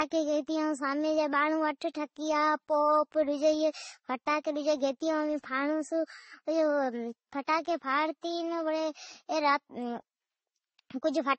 کجھ راتے